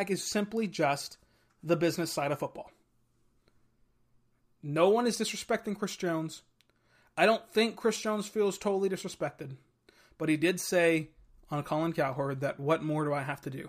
is simply just the business side of football. No one is disrespecting Chris Jones. I don't think Chris Jones feels totally disrespected. But he did say on Colin Cowherd that what more do I have to do?